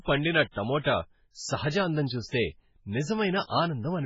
పండిన టమోటా సహజ అందం చూస్తే నిజమైన ఆనందం